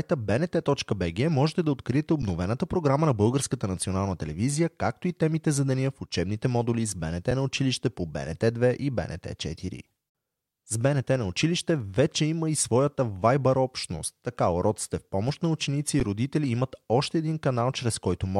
bnt.bg можете да откриете обновената програма на Българската национална телевизия, както и темите за деня в учебните модули с БНТ на училище по БНТ 2 и БНТ 4. С БНТ на училище вече има и своята Viber общност. Така уроците в помощ на ученици и родители имат още един канал, чрез който